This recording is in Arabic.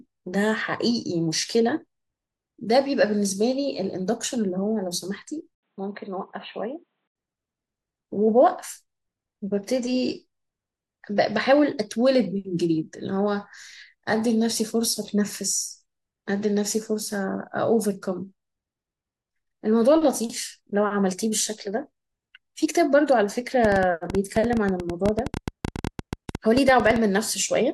ده حقيقي مشكلة ده بيبقى بالنسبة لي الاندكشن اللي هو لو سمحتي ممكن نوقف شوية وبوقف وببتدي ب- بحاول أتولد من جديد اللي هو أدي لنفسي فرصة أتنفس أدي لنفسي فرصة أوفركم الموضوع لطيف لو عملتيه بالشكل ده في كتاب برضو على فكرة بيتكلم عن الموضوع ده هو ليه دعوة بعلم النفس شوية